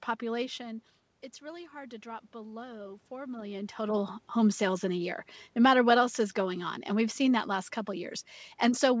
population, it's really hard to drop below 4 million total home sales in a year no matter what else is going on and we've seen that last couple years and so